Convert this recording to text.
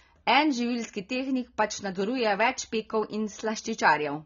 En živilski tehnik pač nadzoruje več pekov in slaščičarjev.